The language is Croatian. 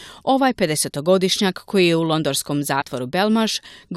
Ovaj 50-godišnjak koji je u londorskom zatvoru Belmaš